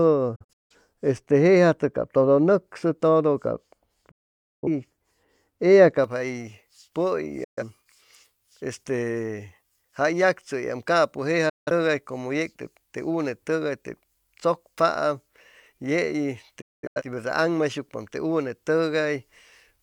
wʉjʉ este jejatʉk todo nʉcsʉ todo cap ella cap jay pʉiam ste jay yactzʉyiam capʉ jejatʉgay como yey te unetʉgais tzʉcpaam yei tep nati verda aŋmayshucpaam unetʉgay